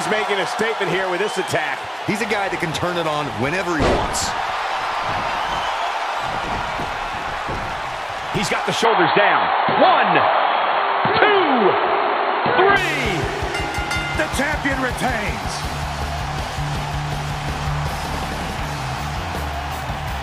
making a statement here with this attack. He's a guy that can turn it on whenever he wants. He's got the shoulders down. One, two, three. The champion retains.